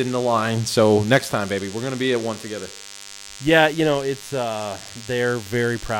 didn't align. So next time, baby, we're gonna be at one together. Yeah, you know it's uh, they're very proud